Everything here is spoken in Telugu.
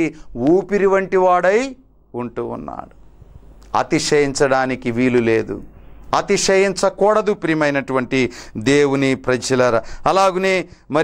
ఊపిరి వంటి వాడై ఉంటూ ఉన్నాడు అతిశయించడానికి వీలు లేదు అతిశయించకూడదు ప్రియమైనటువంటి దేవుని ప్రజలర అలాగనే